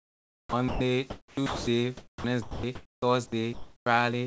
Monday, tuesday, wednesday, thursday, friday,